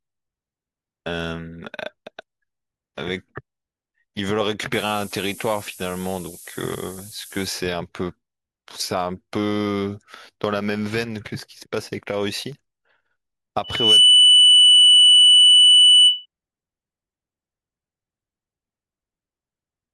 Euh, avec, ils veulent récupérer un territoire finalement, donc euh, est-ce que c'est un peu, c'est un peu dans la même veine que ce qui se passe avec la Russie? Après, ouais,